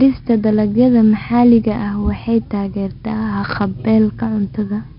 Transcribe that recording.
Beerista dalagyada maxalliga ah waxay taageertaa haqab-beelka cuntada.